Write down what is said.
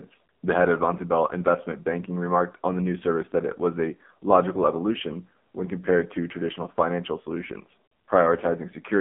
The head of Vontobel Investment Banking remarked on the new service that it was a logical evolution when compared to traditional financial solutions prioritizing security,